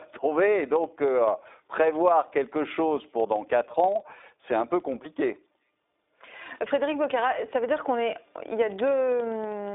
tomber. Et donc, prévoir quelque chose pour dans 4 ans, c'est un peu compliqué. Frédéric Bocara, ça veut dire qu'on est, il y a deux,